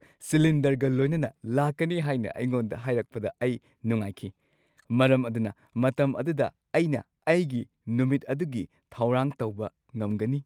ꯁꯤꯂꯤꯟꯗꯔꯒ ꯂꯣꯏꯅꯅ ꯂꯥꯛꯀꯅꯤ ꯍꯥꯏꯅ ꯑꯩꯉꯣꯟꯗ ꯍꯥꯏꯔꯛꯄꯗ ꯑꯩ ꯅꯨꯡꯉꯥꯏꯈꯤ, ꯃꯔꯝ ꯑꯗꯨꯅ ꯃꯇꯝ ꯑꯗꯨꯗ ꯑꯩꯅ ꯑꯩꯒꯤ ꯅꯨꯃꯤꯠ ꯑꯗꯨꯒꯤ ꯊꯧꯔꯥꯡ ꯇꯧꯕ ꯉꯝꯒꯅꯤ꯫